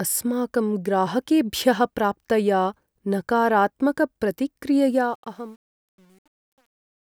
अस्माकं ग्राहकेभ्यः प्राप्तया नकारात्मकप्रतिक्रियया अहं निरुत्साहितः।